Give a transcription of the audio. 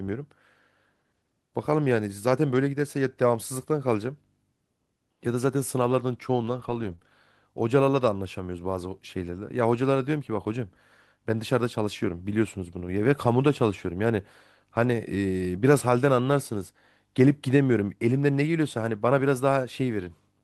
gidemiyorum. Bakalım yani zaten böyle giderse ya devamsızlıktan kalacağım ya da zaten sınavlardan çoğundan kalıyorum. Hocalarla da anlaşamıyoruz bazı şeylerle. Ya hocalara diyorum ki bak hocam ben dışarıda çalışıyorum biliyorsunuz bunu Ya ve kamuda çalışıyorum yani hani e, biraz halden anlarsınız gelip gidemiyorum elimden ne geliyorsa hani bana biraz daha şey verin